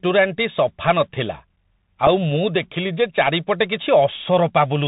ରେଷ୍ଟୁରାଣ୍ଟଟି ସଫା ନଥିଲା ଆଉ ମୁଁ ଦେଖିଲି ଯେ ଚାରିପଟେ କିଛି ଅସରପା